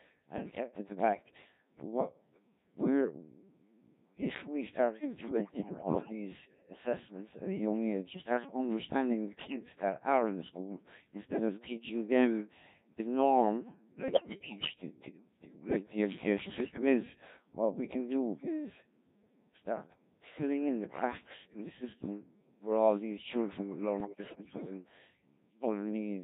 and kept at the back. But what, where, if we start implementing all these assessments at a young age and start understanding the kids that are in the school instead of teaching them the norm, like we teach, the, the, like the education system is, what we can do is start filling in the cracks in the system where all these children with learning differences and other needs